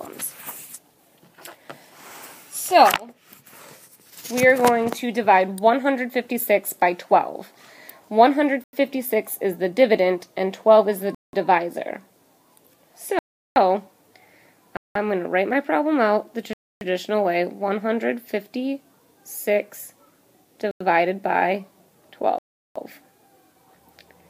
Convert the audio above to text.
problems. So, we are going to divide 156 by 12. 156 is the dividend and 12 is the divisor. So, I'm going to write my problem out the traditional way, 156 divided by 12.